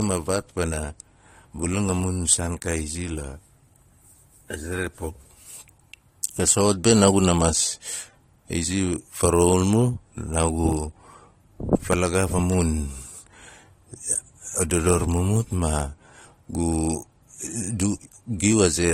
a vaat pana wulang a mun saan ka izi la a za non pop. Ga soxot be naaguna maas a izi varaxulmul naagu falagaaf a dador mumut ma du gu giu a ze